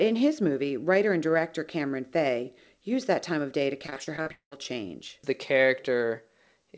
in his movie, writer and director Cameron Fay used that time of day to capture how people change. The character